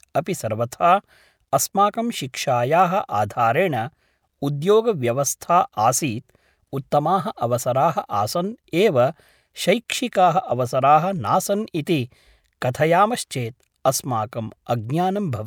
अपि सर्वथा अस्माकं शिक्षायाः आधारेण उद्योगव्यवस्था आसीत् उत्तमाः अवसराः आसन् एव शैक्षिकाः अवसराः नासन् इति कथयामश्चेत् अस्माकं अज्ञानं भवति